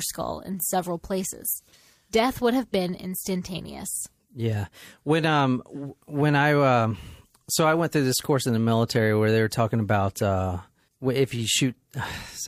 skull in several places death would have been instantaneous. Yeah. When um when I um so I went through this course in the military where they were talking about uh if you shoot sounds